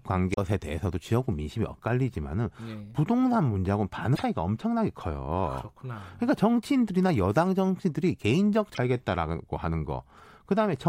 관계 것에 대해서도 지역구 민심이 엇갈리지만은 네. 부동산 문제하고는 반응 차이가 엄청나게 커요. 그렇구나. 그러니까 정치인들이나 여당 정치인들이 개인적 팔겠다라고 하는 거. 그 다음에